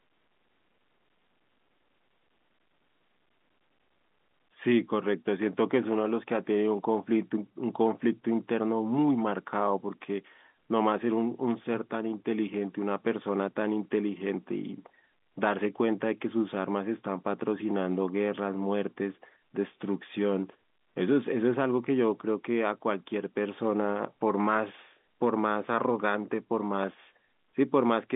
Sí, correcto. Siento que es uno de los que ha tenido un conflicto, un conflicto interno muy marcado, porque nomás ser un, un ser tan inteligente, una persona tan inteligente y darse cuenta de que sus armas están patrocinando guerras, muertes, destrucción. Eso es, eso es algo que yo creo que a cualquier persona, por más, por más arrogante, por más, sí, por más que